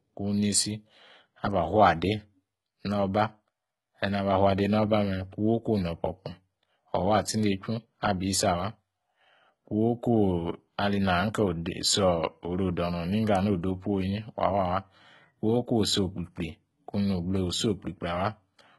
cuunisi naba fuade naba kaina'abafwademe, koku inopopu wawaa, 4tisinatchu isaw, oku alinana nikor osor oroudonor ingo odopu onyi wa waa, kon nugble wuso okprikpri awawa